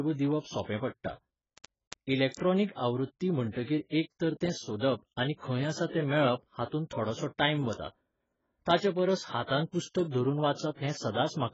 दिवप सोंपें पडटा. इलेक्ट्रोनीक आवृत्ती म्हणटकीर एक तर तें सोदप आनी खंय आसा तें मेळप हातूंत थोडोसो टायम वता. ताच्या परस हातान पुस्तक धरुन वाचप हें सदांच म्हाका